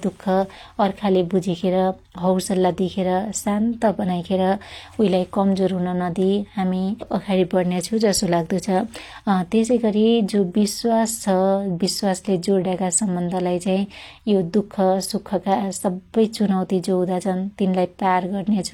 दुख अर्काले बुझीखेर हौसला दिखेर शान्त बनाईखेर उइलाइ कमजोर हुन नदिइ हामि अघाडी बढ्न्या छु जसो लाग्दो छ । अत्यसैगरी जो बिश्वास छ बिश्वासले जोड्याका सम्बन्धलाई यो दुख सुखका सब्बै चुनौती जो हुदा छन तिनलाई पार गर्न्या